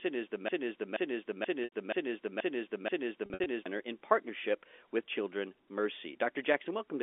is the medical Center in partnership with Children Mercy. Dr. Jackson, welcome to